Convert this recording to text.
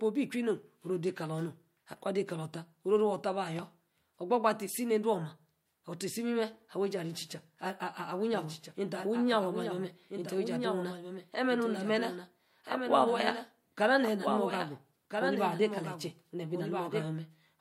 bi-ichui non oru, ode-kalor nom, aku ade-kalor ta oro-ri tsa-tsa, waba-ayor ogbo-gba tie si, nede-woma, otie, isi-imimem awey eji wrrey iche-chai, awi, iyonfe, nta awi-iyanfe amer meh, eta, tie- esi, adu, nah mer-me nun ina-men-a, akwa awor-ya kana, ne-nani-morga agu, awor ni-ba, ade-kaleyi che ne-bi-nani-monga amemo